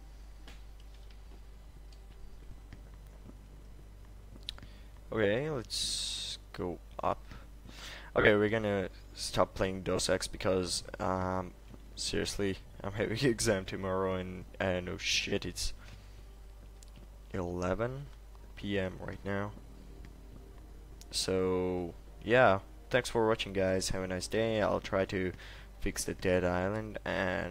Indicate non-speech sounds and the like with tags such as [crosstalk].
Okay, let's go up. Okay, we're gonna stop playing Dos Ex because, um, seriously, I'm having [laughs] exam tomorrow and I know oh shit it's 11 p.m. right now. So yeah, thanks for watching guys. Have a nice day. I'll try to fix the dead island and